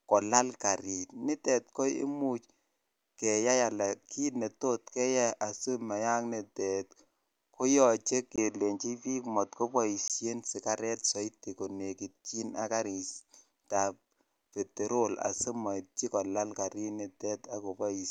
kolal karit nitet ko imuch keyai alaan kiit netot keyai asimayaak nitet koyoche kelenchi biik motkoboishen sikaret soiti konekityin ak karitab peterol asimoityi kolal karinitet ak koboishen